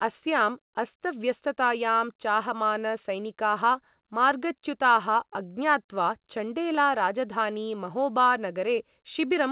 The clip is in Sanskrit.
अस्याम् अस्तव्यस्ततायां, चाहमान सैनिकाः मार्गच्युताः, अज्ञात्वा चण्डेला राजधानी महोबा नगरे शिबिरं